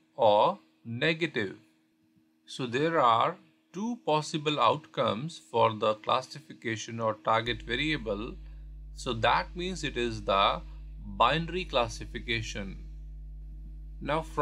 or negative. So there are two possible outcomes for the classification or target variable. So that means it is the binary classification. Now